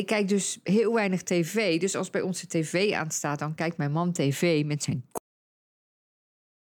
ik kijk dus heel weinig tv. Dus als bij onze tv aanstaat, dan kijkt mijn man tv met zijn